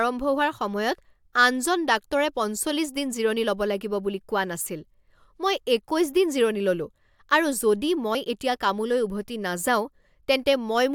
আৰম্ভ হোৱাৰ সময়ত আনজন ডাক্তৰে পঞ্চল্লিছ দিন জিৰণি ল'ব লাগিব বুলি কোৱা নাছিল৷ মই একৈছ দিন জিৰণি ললোঁ আৰু যদি মই এতিয়া কামলৈ উভতি নাযাওঁ তেন্তে মই